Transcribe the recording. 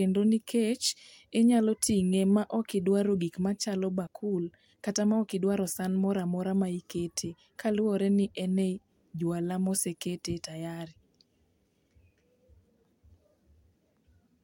kendo nikech inyalo ting'e ma ok idwaro gik machalo bakul kata ma ok idwaro san moramora ma ikete kaluwopre ni en e jwala mosekete tayari